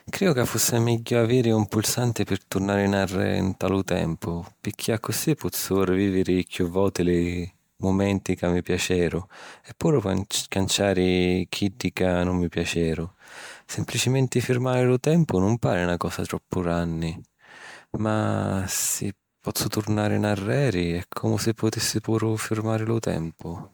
Crìju ca fussi megghiu aviri un pulsanti pi turnari nnarreri nta lu tempu, picchì accussì pozzu rivìviri chiù voti li mumenti ca mi piaceru e puru canciari chiddi ca nun mi piaceru. Semplicimenti firmari lu tempu non pari na cosa troppu granni, ma si pozzu turnari nnarreri è comu si putissi puru firmari lu tempu.